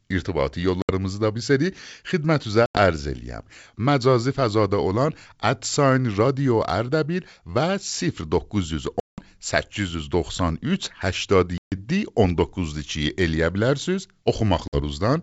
İrtibati yollarımızı da bir seri xidmət üzə ərz eləyəm. Məcazi fəzada olan @radio Radio Ərdəbil və 0910 893 87 19-2 eləyə bilərsiniz oxumaqlarınızdan,